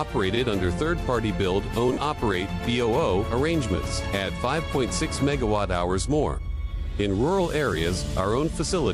operated under third party build, own, operate, BOO arrangements, add 5.6 megawatt hours more. In rural areas, our own facilities